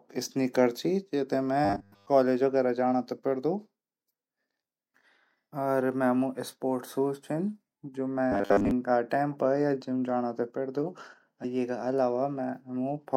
स्नीकर च कॉलेज उगैरा जाणू थै पैनदू। मैमा स्पोर्ट सूज छन